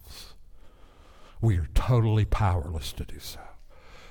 We are totally powerless to do so.